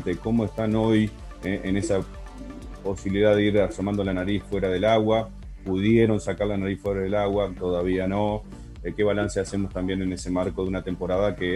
¿Cómo están hoy eh, en esa posibilidad de ir asomando la nariz fuera del agua? ¿Pudieron sacar la nariz fuera del agua? Todavía no. Eh, ¿Qué balance hacemos también en ese marco de una temporada que